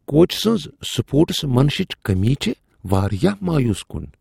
کوچ سٕنٛز سپورٹس مینشِپٕچ کٔمی چھےٚ واریاہ مایوس کن۔